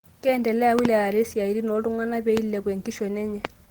Keendelea wilaya aret siatin oo ltung'ana pee eilepu enkishon enye